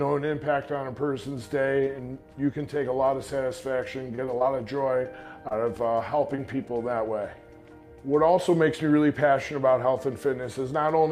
know, an impact on a person's day, and you can take a lot of satisfaction, get a lot of joy out of uh, helping people that way what also makes me really passionate about health and fitness is not only